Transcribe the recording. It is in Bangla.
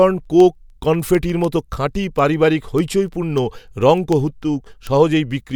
কোক কনফেটির মতো খাঁটি পারিবারিক হইচইপূর্ণ রঙকৌতুক সহজেই বিক্রি